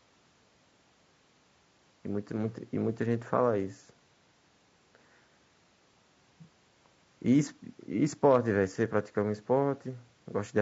E, muito, muito, e muita gente fala isso. E, es- e esporte, velho? Você pratica algum esporte? Gosta de